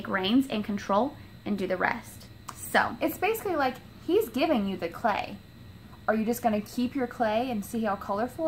reins and control and do the rest. So it's basically like he's giving you the clay. Are you just going to keep your clay and see how colorful